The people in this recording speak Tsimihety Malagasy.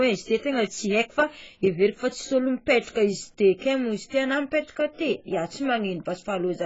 e izy ty tegna tsy aiko fa everiko fa tsisy ôlo mipetraka izy te kay ma izy ty ana mipetraka ty ia tsy magnino basy fa alô zah